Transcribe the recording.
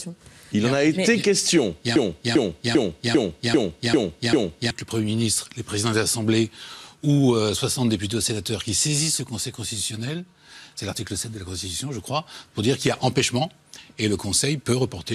Il en a été question. Il y a le Premier ministre, les présidents des assemblées ou euh, 60 députés ou sénateurs qui saisissent le Conseil constitutionnel, c'est l'article 7 de la Constitution, je crois, pour dire qu'il y a empêchement et le Conseil peut reporter